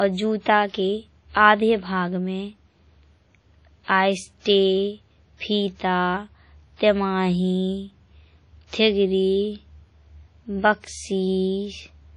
और जूता के आधे भाग में आइस्टे फीता तिमाही ठिगरी बक्सीस